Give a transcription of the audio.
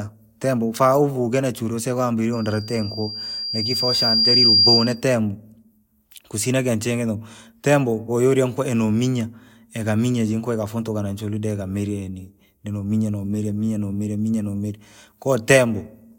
tembo ufaa uvu- ugenachuri use kwamba ilondera tenku, nikofosha ntalile nuboo na tembo. kusina kanchege nuku, tembo kweyuhuli nkwe numinya, ikaminya jinkwega afunkala nchudega milieni, ninuminya nimile mienomile. Koo tembo,